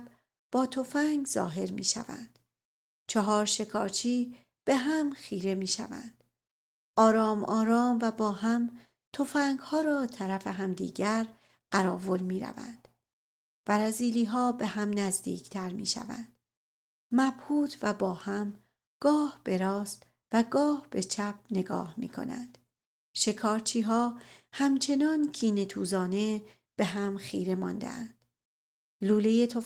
با تفنگ ظاهر می شوند. چهار شکارچی به هم خیره می شوند. آرام آرام و با هم تفنگ ها را طرف همدیگر قراول می روند. برزیلی ها به هم نزدیک تر می شوند. مبهوت و با هم گاه به راست و گاه به چپ نگاه می کنند. شکارچی ها همچنان کینه توزانه به هم خیره ماندند. لوله